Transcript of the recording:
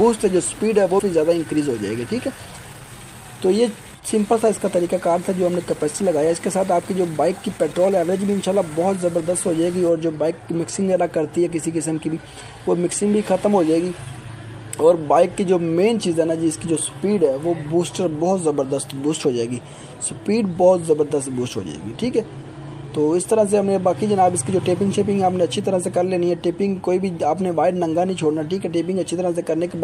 boost है जो speed है वो काफ़ी ज़्यादा इंक्रीज़ हो जाएगी ठीक है तो ये सिंपल सा इसका तरीका कार था जो हमने कैपेसिटी लगाया इसके साथ आपकी जो बाइक की पेट्रोल एवरेज भी इंशाल्लाह बहुत ज़बरदस्त हो जाएगी और जो बाइक की मिक्सिंग वगैरह करती है किसी किस्म की भी वो मिक्सिंग भी ख़त्म हो जाएगी और बाइक की जो मेन चीज़ है ना जी इसकी जो स्पीड है वो बूस्टर बहुत ज़बरदस्त बूस्ट हो जाएगी स्पीड बहुत ज़बरदस्त बूस्ट हो जाएगी ठीक है तो इस तरह से हमने बाकी जनाब इसकी जो टेपिंग शेपिंग है आपने अच्छी तरह से कर लेनी है टेपिंग कोई भी आपने वायर नंगा नहीं छोड़ना ठीक है टेपिंग अच्छी तरह से करने के